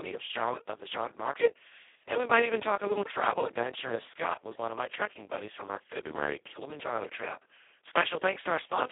of Charlotte of the Charlotte market. And we might even talk a little travel adventure as Scott was one of my trekking buddies from our February Kilimanjaro trip. Special thanks to our sponsor